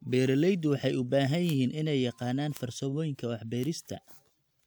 Beeraleydu waxay u baahan yihiin inay yaqaanaan farsamooyinka wax beerista.